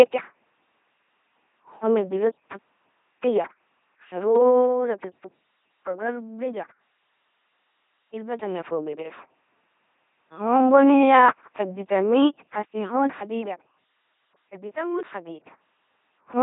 idacha, hon'nedilog tukkija, norodakir tukka gharbija, ilba'tanna foga ideru, honngoni ya editanni, asin honn hadidan'nghi, editangon hadida,